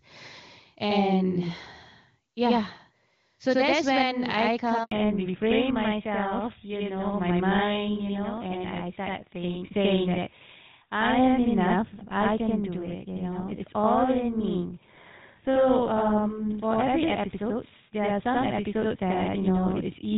And yeah, so that's when I come and reframe myself, you know, my mind, you know, and I start think, saying that, I am enough. I can do it. You know, it's all in me. So um, for every episodes, there are some episodes that you know it's